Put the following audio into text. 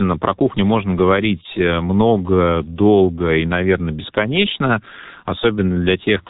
про кухню можно говорить э, много, долго и, наверное, бесконечно, особенно для тех,